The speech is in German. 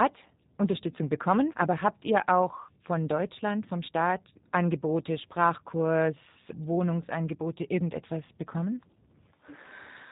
Unterstützung bekommen, aber habt ihr auch von Deutschland, vom Staat Angebote, Sprachkurs, Wohnungsangebote, irgendetwas bekommen?